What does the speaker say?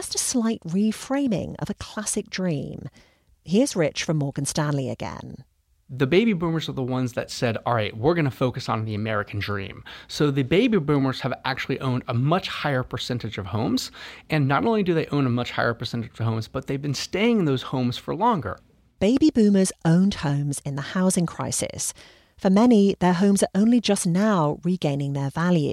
just a slight reframing of a classic dream. Here's Rich from Morgan Stanley again the baby boomers are the ones that said, all right, we're going to focus on the American dream. So the baby boomers have actually owned a much higher percentage of homes. And not only do they own a much higher percentage of homes, but they've been staying in those homes for longer. Baby boomers owned homes in the housing crisis. For many, their homes are only just now regaining their value.